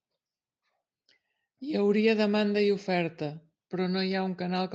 Hi hauria demanda i oferta, però no hi ha canal